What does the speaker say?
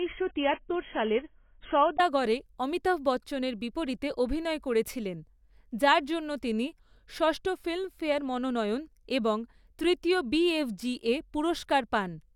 উনিশশো তিয়াত্তর সালের 'সওদাগরে' অমিতাভ বচ্চনের বিপরীতে অভিনয় করেছিলেন, যার জন্য তিনি ষষ্ঠ ফিল্মফেয়ার মনোনয়ন এবং তৃতীয় বি.এফ.জি.এ পুরস্কার পান।